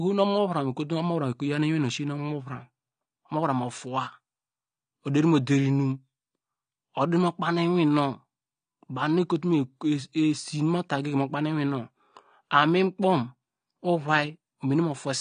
oho nu ovoviram mu fowa, oderi mu dero inu, oderi mu kpane iwinu amin kpomuvai omene mo fowesi